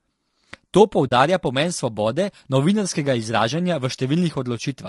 To poudarja pomen svobode novinarskega izražanja v številnih odločitvah.